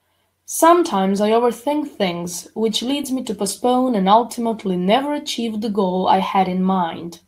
Sometimes I overthink things which leads me to postpone and ultimately never achieve the goal I had in mind.